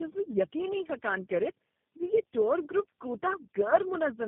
چھُس یقینے ہٮ۪کان کٔرِتھ زِ یہ ٹوٗر گرپ کوتاہ غٲر منظم